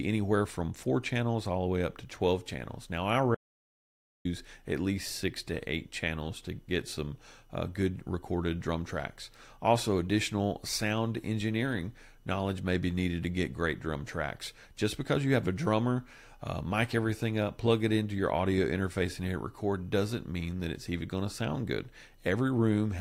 anywhere from four channels all the way up to 12 channels. Now, I recommend use at least six to eight channels to get some uh, good recorded drum tracks. Also, additional sound engineering knowledge may be needed to get great drum tracks. Just because you have a drummer uh, mic everything up, plug it into your audio interface, and hit record doesn't mean that it's even going to sound good. Every room